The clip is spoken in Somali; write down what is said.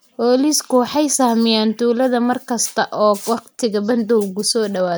Booliisku waxay sahamiyaan tuulada mar kasta oo wakhtiga bandowgu soo dhawaado.